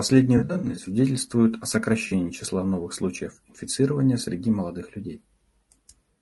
Последние данные свидетельствуют о сокращении числа новых случаев инфицирования среди молодых людей.